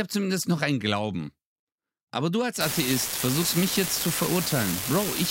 habe zumindest noch einen Glauben. Aber du als Atheist versuchst mich jetzt zu verurteilen. Bro, ich